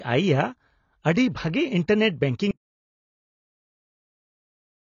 ᱟᱭ ᱼᱟᱜ ᱟᱹᱰᱤ ᱵᱷᱟᱜᱮ ᱤᱱᱴᱟᱨᱱᱮᱴ ᱵᱮᱝᱠᱤᱝ